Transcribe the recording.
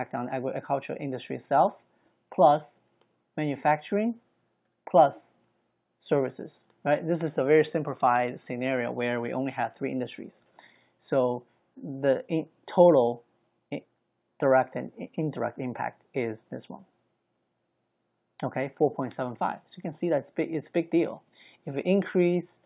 on agricultural industry itself, plus manufacturing plus services, right? This is a very simplified scenario where we only have three industries. So the in total direct and indirect impact is this one. Okay, 4.75. So you can see that it's big, it's a big deal. If we increase